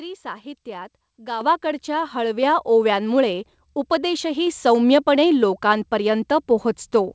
स्त्रीसाहित्यात गावाकडच्या हळव्या ओव्यांमुळे उपदेशही सौम्यपणे लोकांपर्यंत पोहचतो.